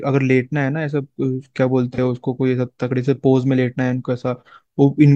अगर लेटना है ना ऐसा अ, क्या बोलते हैं उसको कोई ऐसा तकड़े से पोज में लेटना है इनको ऐसा वो